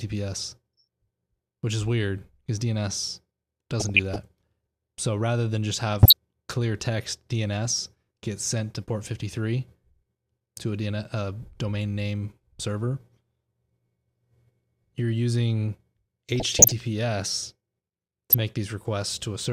HTTPS, which is weird because DNS doesn't do that. So rather than just have clear text DNS get sent to port 53 to a domain name server, you're using HTTPS to make these requests to a